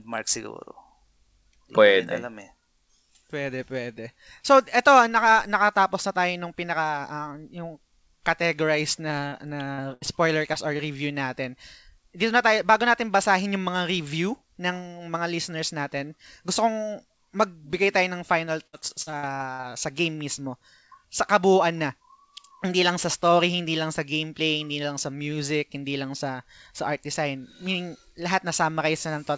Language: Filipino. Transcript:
landmark siguro. Hindi pwede. Alam eh. Pwede, pwede. So, eto, naka, nakatapos na tayo nung pinaka, uh, yung categorized na, na spoiler cast or review natin. Dito na tayo, bago natin basahin yung mga review, ng mga listeners natin, gusto kong magbigay tayo ng final thoughts sa sa game mismo. Sa kabuuan na. Hindi lang sa story, hindi lang sa gameplay, hindi lang sa music, hindi lang sa sa art design. Meaning, lahat na summarize na ng